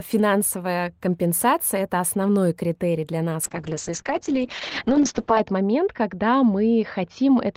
финансовая компенсация — это основной критерий для нас, как для соискателей, но наступает момент, когда мы хотим этот